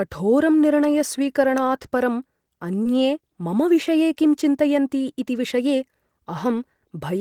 कठोरं निर्णयस्वीकरणात परम् अन्ये मम विषये किं चिन्तयन्ति इति विषये अहं